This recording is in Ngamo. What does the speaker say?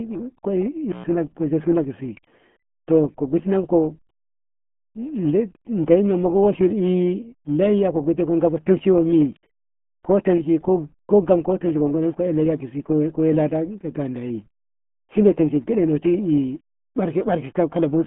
koeh suna ga zayi suna ko gitina nonko layi na inako munshi layi abo tamshi yi ko tamashi ko gam ko tamshi ko ae laya ka ziyi ko wena lada ga gandayi shine tamshi gyeɗene yi ti marke marke kula bosu